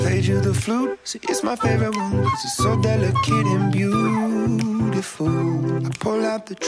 played you the flute. See, it's my favorite one, cause it's so delicate and beautiful. I pull out the